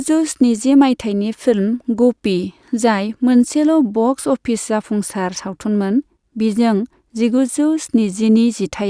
स्निजि माइथायनि फिल्म 'गोपी' जाय मोनसेल' बक्स अफिस जाफुंसार सावथुनमोन बिजों जिगुजौ स्निजिनि जिथाइयाव